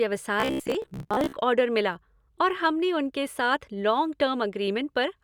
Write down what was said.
व्यवसाय से bulk order मिला और हमने उनके साथ लॉन्ग टर्म अग्रीमेंट पर